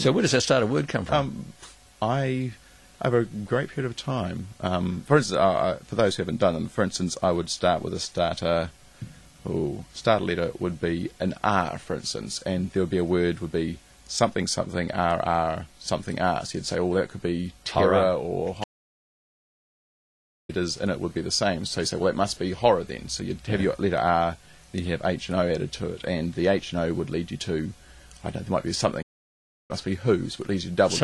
so where does that starter word come from? Um, I over a great period of time. Um, for instance, uh, for those who haven't done them, for instance, I would start with a starter. Oh, starter letter would be an R, for instance, and there would be a word would be something something R R something R. So you'd say, oh, that could be terror, or horror. letters in it would be the same. So you say, well, it must be horror then. So you'd have yeah. your letter R, then you have H and O added to it. And the H and O would lead you to, I don't know, there might be something must be who's, but leaves leads you double. So